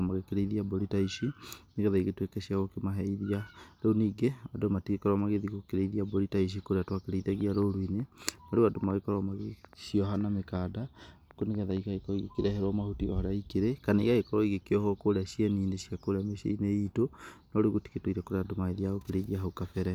magĩkĩrĩaithia mbũri ta ici nĩ getha igĩtuĩke cia gũkĩmahe iria, rĩu nyingĩ andũ matigĩkoragwo magĩthiĩ kũrĩithia mbũri ta ici kũrĩa twakĩrĩithagia rũru- inĩ, rĩu andũ magĩkoragwo magĩcioha na mĩkanda gũkũ nĩgetha igakorwo ikĩreherwo mahuti o harĩa ikĩrĩ, kana igagĩkorwo igĩkĩohwo kũrĩa cieninĩ cia kũrĩa mĩcia-inĩ itũ, no rĩu gũtigĩtũire kũrĩa andũ mathiaga kũrĩithia hau kabere.